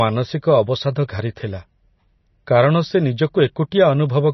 ମାନସିକ ଅବସାଦ ଘାରିଥିଲା କାରଣ ସେ ନିଜକୁ ଏକୁଟିଆ ଅନୁଭବ